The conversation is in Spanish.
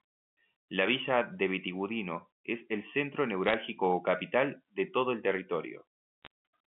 La villa de Vitigudino es el centro neurálgico o capital de todo el territorio.